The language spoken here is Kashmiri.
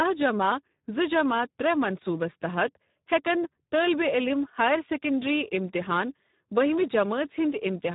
داہ جمع زٕ جمع ترےٚ منٛصوٗبس تحت ہٮ۪کن طٲلبہِ عٔلِم ہایر سیكنڈری امتحان بٔہمہِ جمٲژ ہُنٛد اِمتِحان